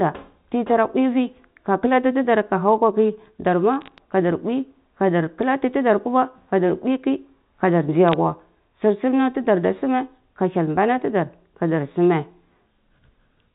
ti tar mbwai vi ka kalati tatar ka hau akwa ki dar kuma ka dar mbwai ka dar kalati titar kuna kadar mbwai ki ka dar nzai akwa sursum ta dar da sumeh ka hyel mbana tadar kadar sumeh